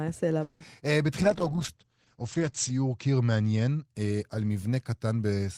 ומאיה סלע. אה, בתחילת אוגוסט הופיע ציור קיר מעניין אה, על מבנה קטן בשדרות